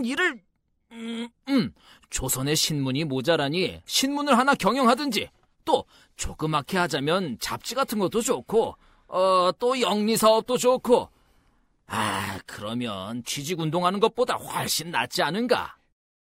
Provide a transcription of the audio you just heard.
일을 음, 음. 조선의 신문이 모자라니 신문을 하나 경영하든지 또 조그맣게 하자면 잡지 같은 것도 좋고 어, 또 영리 사업도 좋고 아 그러면 취직 운동하는 것보다 훨씬 낫지 않은가?